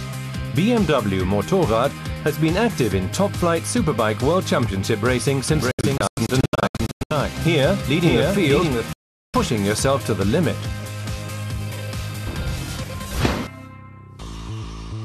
BMW Motorrad has been active in Top Flight Superbike World Championship racing since 2009. Here, leading the field pushing yourself to the limit.